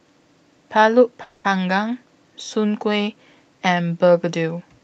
Pulut Panggang Soon Kuih and Begedil